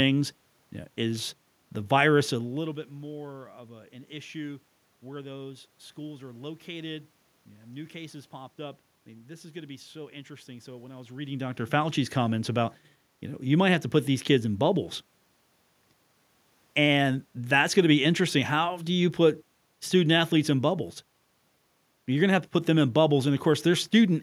things? You know, is the virus a little bit more of a, an issue where those schools are located? You new cases popped up. I mean, this is going to be so interesting. So when I was reading Dr. Fauci's comments about, you know, you might have to put these kids in bubbles. And that's going to be interesting. How do you put student athletes in bubbles? You're going to have to put them in bubbles. And of course, they're student